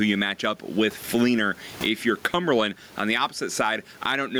you match up with Felina if you're Cumberland. On the opposite side, I don't